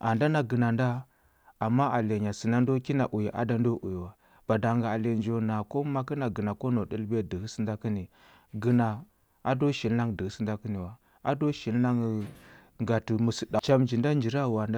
A nda na gəna nda, amma alenya sənda ndo kina uya a da ndo uya wa. Bada ngə alenya njo na ko ma kə na gəna ko nau ɗəlbiya dəhə sənda kə ni. Gəna a do shil na nghə dəhə sənda kə nə wa, a do shil na nghə məsəɗak nda cham njirawawa a nda